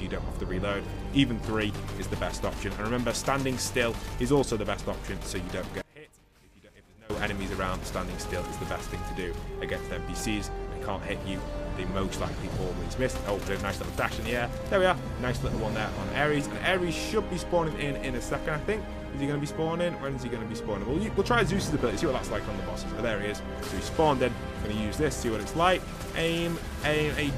you don't have to reload. Even three is the best option. And remember, standing still is also the best option so you don't get hit. If you don't, if there's no enemies around, standing still is the best thing to do against NPCs. They can't hit you. They most likely always miss. Oh, there's a nice little dash in the air. There we are. Nice little one there on Ares. And Ares should be spawning in in a second, I think. Is he going to be spawning? When is he going to be spawning? We'll, we'll try Zeus's ability, see what that's like on the bosses. Oh, there he is. So he spawned in. I'm going to use this, see what it's like. Aim, aim, 80,